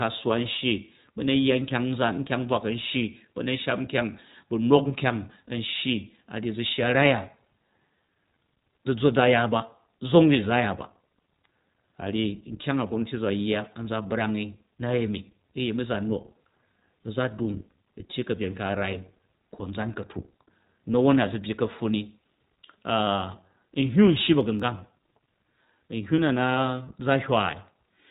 kasuwa a̱n shi ba̱nyet yya nkyang nzaan, nkyang nbvwak a̱m shyi ba̱nyet shap nkyang nok nkyang a̱n shyi, zu shya rai a, du̱zot za ya ba zong zu za ya ba, a ryyi nkyang a gomnat ba yya an za brang i nnayemi uyemi za noku za dung, u̱ tyyi ka̱byen ka rai konzan ka̱tuk, na̱won na zu byyi ka̱pffun ni nhyau n shyi ba̱gungang, nhyuu na nna za hywai